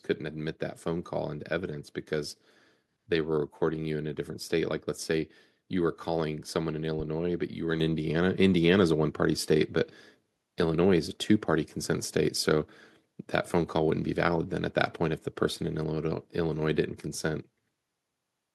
couldn't admit that phone call into evidence because they were recording you in a different state. Like let's say you were calling someone in Illinois, but you were in Indiana. Indiana's a one party state, but Illinois is a two party consent state. So that phone call wouldn't be valid then at that point if the person in Illinois, didn't consent.